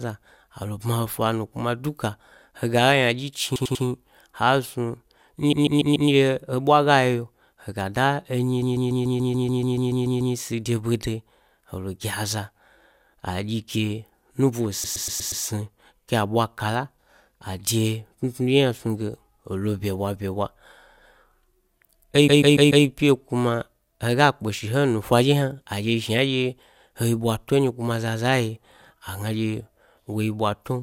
alo bna he fa nu, kuma duka hega yna dyi chni ha snu nɗye eɓwa ga yeb hega da enyi si de bida, hele gi aza aɗyi ke nubo e sni kes ɓwa kalla ade tnu tnu ɗye hna snug e elo byebwa ɓye ɓwa. Eyi’ pypo kuma, hega kpe shy’ o he nufa ɗye hnan aɗye ji shna eɗye he ji ɓwalo nyi kuma e zaza ye agna ɗye woyi ɓwadon.